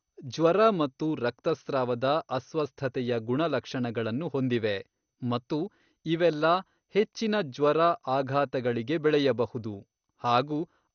ಜ್ವರ ಮತ್ತು ರಕ್ತಸ್ರಾವದ ಅಸ್ವಸ್ಥತೆಯ ಗುಣಲಕ್ಷಣಗಳನ್ನು ಹೊಂದಿವೆ ಮತ್ತು ಇವೆಲ್ಲ ಹೆಚ್ಚಿನ ಜ್ವರ, ಆಘಾತಗಳಿಗೆ ಬೆಳೆಯಬಹುದು ಹಾಗೂ